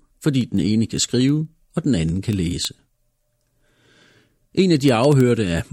fordi den ene kan skrive, og den anden kan læse. En af de afhørte er